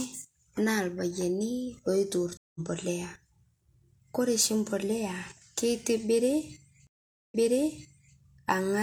naa lpayani loituuruto mpolea, kore shi mpolea keitibiri ang'az